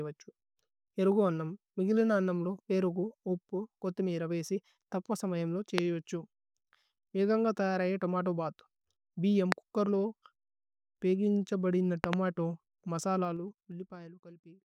ഛയിവഛു। ഏരുഗു അന്നമ് മിഗിലിന അന്നമ്ലോ, ഏരുഗു, ഉപ്പു। കോഥിമീര വേസി തപ്വ സമയമ്ലോ ഛയിവഛു। ബേഗന്ഗ തയരിയേ തോമതോ ബഥ്। ബിയമ്। കുക്കരുലോ പേഗിന്ഛ ബദിന തോമതോ മസലലു। ഉല്ലിപയലു കലിപി